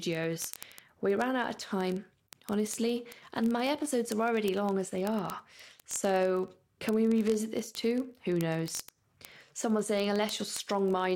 studios. We ran out of time, honestly, and my episodes are already long as they are. So, can we revisit this too? Who knows? Someone saying, unless you're strong